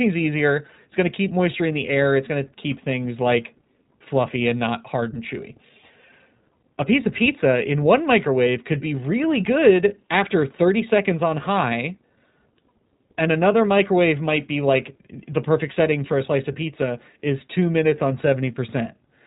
things easier. It's gonna keep moisture in the air. It's gonna keep things like fluffy and not hard and chewy. A piece of pizza in one microwave could be really good after 30 seconds on high, and another microwave might be like the perfect setting for a slice of pizza is two minutes on 70%.